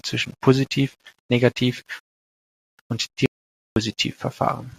zwischen Positiv-, Negativ- und Direktpositiv-Verfahren.